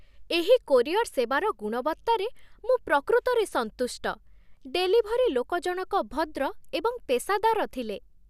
ଏହି କୋରିଅର ସେବାର ଗୁଣବତ୍ତାରେ ମୁଁ ପ୍ରକୃତରେ ସନ୍ତୁଷ୍ଟ। ଡେଲିଭରି ଲୋକଜଣକ ଭଦ୍ର ଏବଂ ପେସାଦାର ଥିଲେ।